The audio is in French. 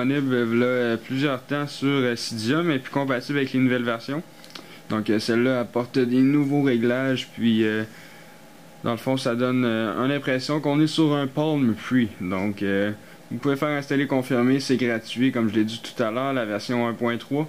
disponible euh, là, plusieurs temps sur Cydia, mais puis compatible avec les nouvelles versions. Donc, celle-là apporte des nouveaux réglages, puis dans le fond, ça donne l'impression euh, qu'on est sur un Palm free. Donc, euh, vous pouvez faire installer confirmer, c'est gratuit, comme je l'ai dit tout à l'heure, la version 1.3.